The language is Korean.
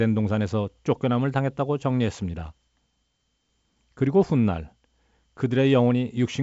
동산에서 쫓겨남을 당했다고 정리했습니다. 그리고 훗날 그들의 영혼이 육신과